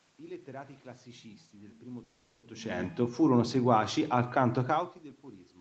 I letterati classicisti del primo Ottocento furono seguaci alquanto cauti del purismo.